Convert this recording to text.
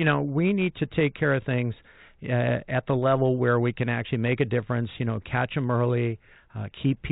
know, we need to take care of things uh, at the level where we can actually make a difference, you know, catch them early, uh, keep